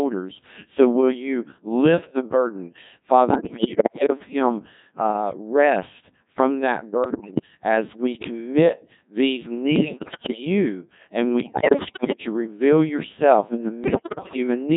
shoulders. So will you lift the burden? Father, will you give him uh, rest? From that burden, as we commit these needs to you, and we ask you to reveal yourself in the midst of human